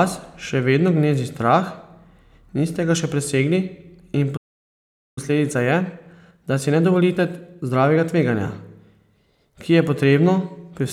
še vedno gnezdi strah, niste ga še presegli in posledica je, da si ne dovolite zdravega tveganja, ki je potrebno pri